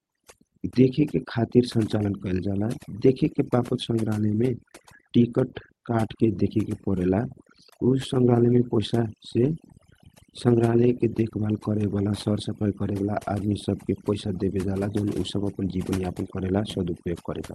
देखेके खातीर खोले जाला जाहाँ टीकट परेला एकरा सरसफाई के खातीर आदमी लोगन करेला उ वापत उ सब पैसा पावेला जौन लोग के जिवनयापन करेला सजिलो होवेला।